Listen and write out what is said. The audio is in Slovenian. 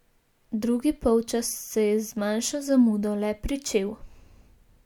Drugi polčas se je z manjšo zamudo le pričel.